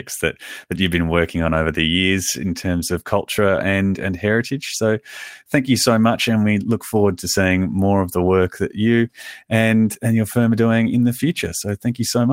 that that you've been working on over the years in terms of culture and and heritage. So, thank you so much, and we look forward to seeing more of the work that you and and your firm are doing in the future. So, thank you so